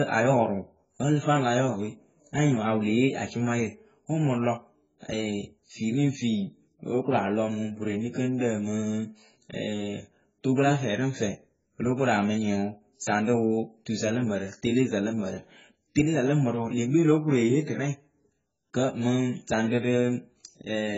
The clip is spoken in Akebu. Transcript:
ayɔrɨ ŋwɨ wǝ ǝlǝ fɨ alayɔ we anyɩŋ yawɨ lée yee acʊmayǝ wɨŋ mɨ lɔ. ee finiŋfi o lóo kora lɔ mɨŋ boronikŋɖǝ mɨŋ Togo la fɛrɨŋfɛ o lokoramɨ nyɩŋwɨ saŋɖǝ wɨ tusa lǝ mǝrǝ telesa lǝ mǝrǝ. telesa lǝ mǝrǝ wɔɔ leŋkpe olokoreyee tɨrɛŋ kǝ mɨŋ saŋɖɨ rɨ